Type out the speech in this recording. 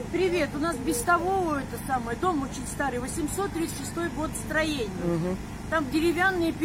привет, у нас без того это самое, дом очень старый, 836 год строения. Угу. Там деревянные